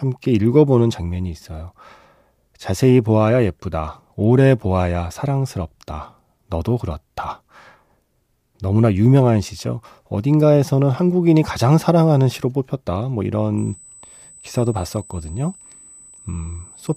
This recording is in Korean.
함께 읽어보는 장면이 있어요. 자세히 보아야 예쁘다. 오래 보아야 사랑스럽다. 너도 그렇다. 너무나 유명한 시죠. 어딘가에서는 한국인이 가장 사랑하는 시로 뽑혔다. 뭐 이런 기사도 봤었거든요. 음, 소피가